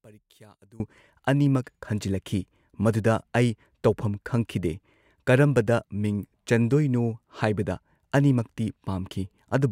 ꯄꯔꯤꯈ꯭ꯌꯥ ꯑꯗꯨ ꯑꯅꯤꯃꯛ ꯈꯟꯖꯤꯜꯂꯛꯈꯤ ꯃꯗꯨꯗ ꯑꯩ ꯇꯧꯐꯝ ꯈꯪꯈꯤꯗꯦ ꯀꯔꯝꯕꯗ ꯃꯤꯡ ꯆꯟꯗꯣꯏꯅꯣ ꯍꯥꯏꯕꯗ ꯑꯅꯤꯃꯛꯇꯤ ꯄꯥꯝꯈꯤ ꯑꯗꯨꯕꯨ